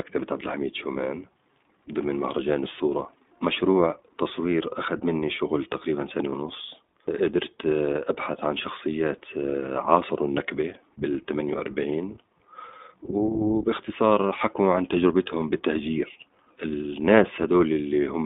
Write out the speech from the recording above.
مكتبة عبد الحميد شومان ضمن مهرجان الصورة مشروع تصوير أخذ مني شغل تقريبا سنة ونص قدرت أبحث عن شخصيات عاصروا النكبة بال 48 وباختصار حكوا عن تجربتهم بالتهجير الناس هدول اللي هم